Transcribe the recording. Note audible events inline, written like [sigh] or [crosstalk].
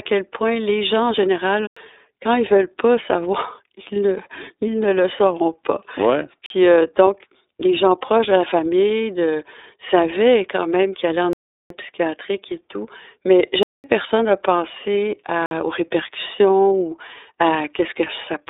quel point les gens, en général, quand ils veulent pas savoir, [laughs] ils, le, ne le sauront pas. Puis donc, les gens proches de la famille savaient quand même qu'il allait en psychiatrique et tout, mais jamais personne n'a pensé à, aux répercussions ou à qu'est-ce que ça